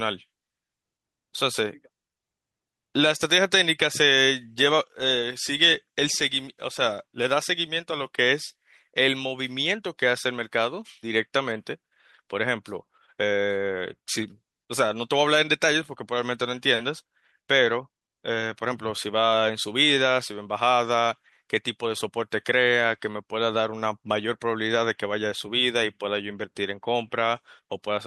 Entonces, la estrategia técnica se lleva, eh, sigue el seguimiento, o sea, le da seguimiento a lo que es el movimiento que hace el mercado directamente. Por ejemplo, eh, si, o sea, no te voy a hablar en detalles porque probablemente no entiendas, pero, eh, por ejemplo, si va en subida, si va en bajada, qué tipo de soporte crea, que me pueda dar una mayor probabilidad de que vaya de subida y pueda yo invertir en compra o pueda hacer